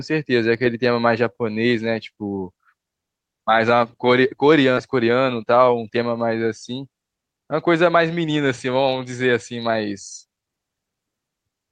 certeza. É aquele tema mais japonês, né? Tipo, mais a core- coreano, mais coreano, tal, um tema mais assim. Uma coisa mais menina, assim, vamos dizer assim, mais.